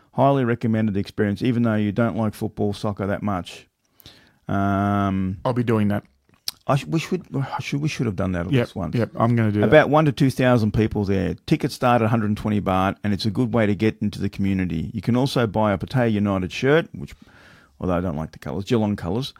Highly recommended experience, even though you don't like football soccer that much. Um, I'll be doing that. I sh- we should I should we should have done that at yep, least once. Yep, I'm going to do about that. one to two thousand people there. Tickets start at 120 baht, and it's a good way to get into the community. You can also buy a Pattaya United shirt, which, although I don't like the colours, Geelong colours,